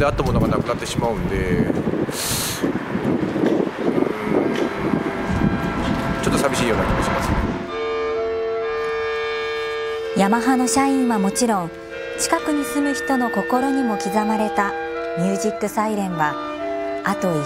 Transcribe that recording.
であったものがなくなってしまうんでちょっと寂しいような気もしますヤマハの社員はもちろん近くに住む人の心にも刻まれた「ミュージックサイレンはあと1